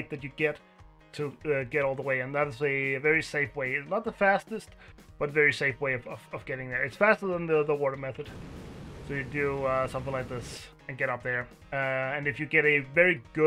that you get to uh, get all the way. And that's a very safe way. It's not the fastest, but very safe way of, of, of, getting there. It's faster than the, the water method. So you do uh, something like this and get up there. Uh, and if you get a very